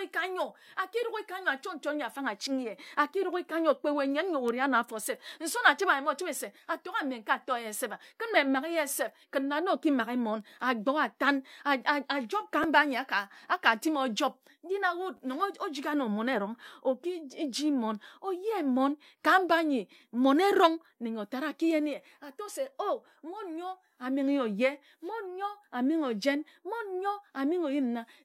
ka nnyo a ki rughe ka nnyo a chot nchot nyi a fan a chinghi ye. A rughe ka nnyo kpe nnyen o ri ano afo nson a chəbhe yima a o chəbhe se a tonghama kən mme n ka to ye sef a kən mme m nn maghe ye sef kən nan na o ki maghe mmon a gbo a tan a job ka mba nyi a k a ka timi o job nji wat nong jik ano mmon o ki ji mmon o ye mmon ka mba nyi mmon erong nne nyo tat a ki yen ye a to se o mmon nyo a meghe o ye. Mmon nyo a maghe o jen mmon nyo amenghe o yim nna